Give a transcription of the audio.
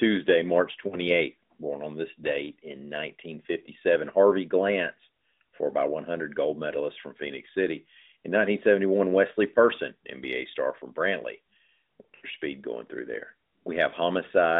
Tuesday, March 28th. Born on this date in 1957, Harvey Glance, 4x100 gold medalist from Phenix City. In 1971, Wesley Person, NBA star from Brantley. What's your speed going through there? We have Homicide,